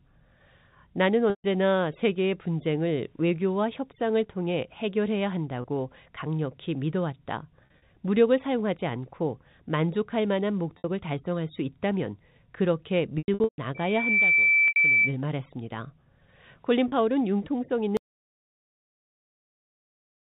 나는 언제나 세계의 분쟁을 외교와 협상을 통해 해결해야 한다고 강력히 믿어왔다. 무력을 사용하지 않고 만족할 만한 목적을 달성할 수 있다면 그렇게 밀고 나가야 한다고 그는 늘 말했습니다. 콜린 파울은 융통성 있는 2005년